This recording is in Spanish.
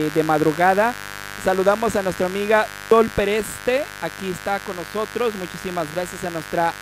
madrugada. Saludamos a nuestra amiga Sol Pereste, aquí está con nosotros. Muchísimas gracias a nuestra